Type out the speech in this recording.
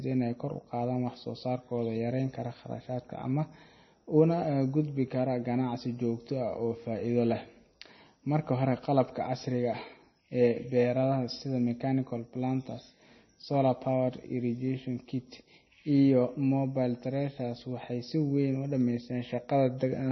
kor uqaadan wax sosaarkoda yaren karan ama qaraashadka ama ugudbi karo ganacsi joogta ah oo faaiida leh marka hore qalabka casriiga ah beeraha sidha Mechanical Plants Solar Power Regisration Kit iyo mobel charge waaxey siweyn shaqadha